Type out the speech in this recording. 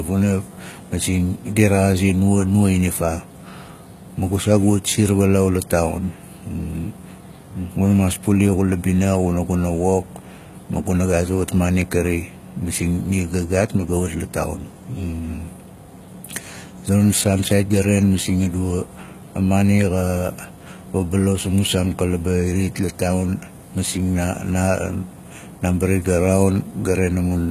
vuna masing di i rexaazing nuwa nuwa inifaa ma gu saa gu wat siar walaau la taaun guna maas puli xula bina xuna xuna guna wok ma guna gaara wat maana kari masing ni ga gaat ma ga wat la taaun a za non saan saiait ga raain ka laba iriyat la faaun masing naa- naa nuambari go raaun ga ren a mun